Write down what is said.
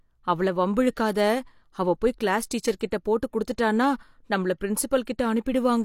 அவளை வம்பிழுக்காத. அவ போய் கிளாஸ் டீச்சர்கிட்ட போட்டு கொடுத்துட்டான்னா, நம்மள பிரின்ஸிபல் கிட்ட அனுப்பிடுவாங்க.